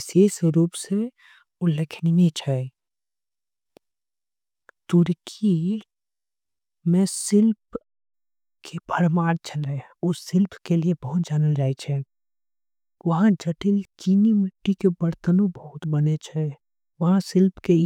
विशेष। रूप से उल्लेखित छे तुर्की में शिल्प के। भरमार छे ऊ शिल्प के लिए जाने जाए। छीये मिट्टी के बर्तन बहुत प्रसिद्ध